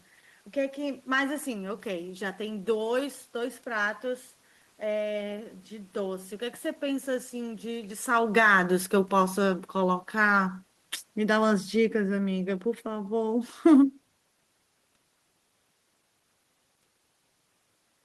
O que é que. Mas assim, ok, já tem dois, dois pratos é, de doce. O que é que você pensa assim de, de salgados que eu possa colocar? Me dá umas dicas, amiga, por favor.